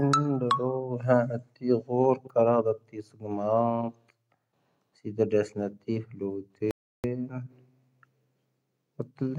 ⴳⵀoⵔ ⴽⴰⵔⴰⴷ ⵜⵉⵢⵉ ⵙⵉⴳⵓⵎⴰⵜ. ⵙⵢⴻⴷⴰⴷ ⴰⵙⵏⴰ ⵜⵉⵢⵉ ⴼⵍoⵜⴻ. ⴰⵜⵍⴻⵉⵏ